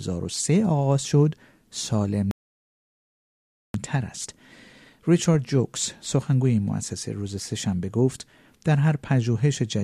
2003 آغاز شد سالم تر است. ریچارد جوکس سخنگوی مؤسسه روز به گفت در هر پژوهش جدید